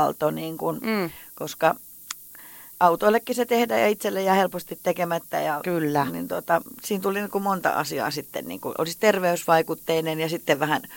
huolto, niin kuin, mm. koska autoillekin se tehdään ja itselle ja helposti tekemättä. Ja, Kyllä. Niin tota, siinä tuli niin kuin monta asiaa sitten, niin kuin, olisi terveysvaikutteinen ja sitten vähän